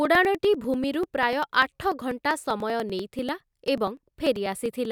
ଉଡ଼ାଣଟି ଭୂମିରୁ ପ୍ରାୟ ଆଠ ଘଣ୍ଟା ସମୟ ନେଇଥିଲା ଏବଂ ଫେରି ଆସିଥିଲା ।